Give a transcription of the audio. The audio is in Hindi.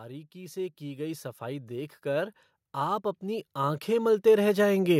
बारीकी से की गई सफ़ाई देखकर आप अपनी आँखें मलते रह जाएंगे।